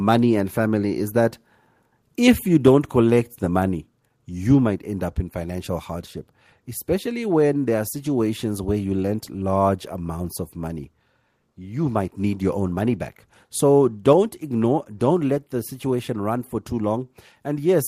money and family is that if you don't collect the money, you might end up in financial hardship, especially when there are situations where you lent large amounts of money. You might need your own money back. So don't ignore, don't let the situation run for too long. And yes,